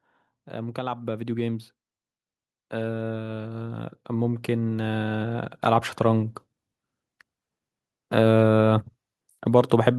آه، ممكن العب فيديو جيمز أه ممكن آه، العب شطرنج أه برضه بحب